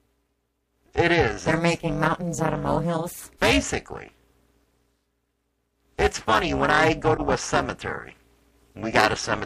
It is. They're it's, making mountains out of molehills? Basically. It's funny when I go to a cemetery. We got a